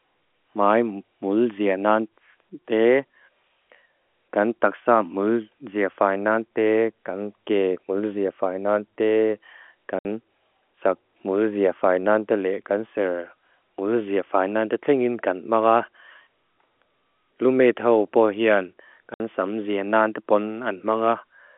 Mae mul zia nante. Kan taksa mul zia fai nante. Kan ke mul zia fai nante. Kan sak mul zia fai nante le. Kan ser mul zia fai nante. Tlingin kanthmaga. Lume thau po hyan. Kan sam zia nante pon antmaga.